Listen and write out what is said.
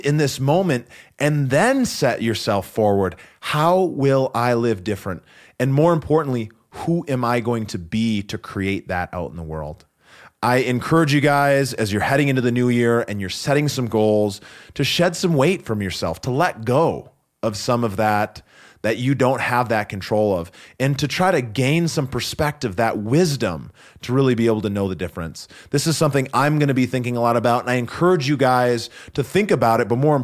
in this moment and then set yourself forward. How will I live different? And more importantly, who am I going to be to create that out in the world? I encourage you guys as you're heading into the new year and you're setting some goals to shed some weight from yourself, to let go of some of that that you don't have that control of and to try to gain some perspective that wisdom to really be able to know the difference this is something i'm going to be thinking a lot about and i encourage you guys to think about it but more